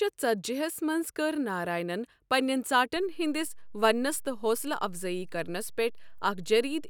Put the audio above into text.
شیٚتھ ژَتجی ہس منز کٕر ناراینن پنین ژاٹھن ہندِس وننس تہٕ حوصلہٕ افضٲیی کرنس پیٹھ اکھ جریدٕ